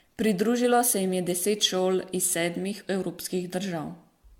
Pridružilo se jim je deset šol iz sedmih evropskih držav.